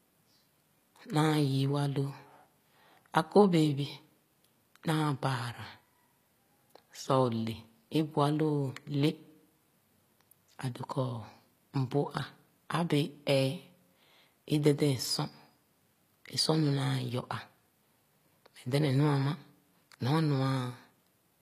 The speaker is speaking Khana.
naa yii wa lōō, akobēē bi naa baara, sor o’le é bu alōō lē, adoi kɔ m’bu ā a’bēē ee é dɛdɛn sor, é sor nu naa yɔ āā. Meh dɛnɛ nu’ā āmā nɔ anu’a